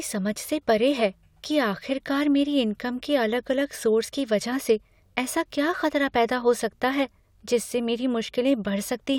समझ से परे है कि आख़िरकार मेरी इनकम के अलग अलग सोर्स की वजह से ऐसा क्या खतरा पैदा हो सकता है जिससे मेरी मुश्किलें बढ़ सकती